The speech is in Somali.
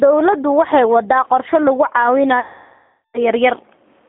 Dawladdu waxay waddaa qorshe lagu caawinayo yaryar.